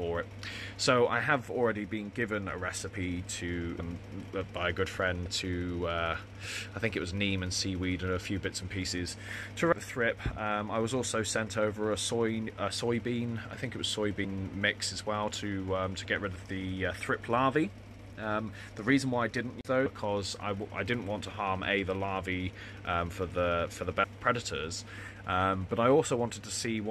for it. So I have already been given a recipe to um, by a good friend to uh, I think it was neem and seaweed and a few bits and pieces to the thrip. Um, I was also sent over a soy a soybean I think it was soybean mix as well to um, to get rid of the uh, thrip larvae. Um, the reason why I didn't those because I w- I didn't want to harm a the larvae um, for the for the predators. Um, but I also wanted to see what